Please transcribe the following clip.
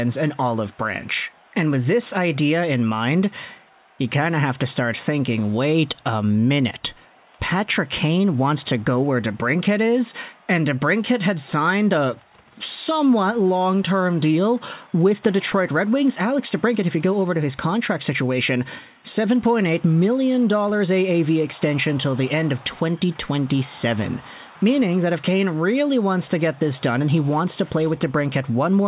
an olive branch. And with this idea in mind, you kind of have to start thinking, wait a minute. Patrick Kane wants to go where DeBrincat is, and DeBrincat had signed a somewhat long-term deal with the Detroit Red Wings. Alex DeBrincat, if you go over to his contract situation, $7.8 million AAV extension till the end of 2027. Meaning that if Kane really wants to get this done and he wants to play with DeBrincat one more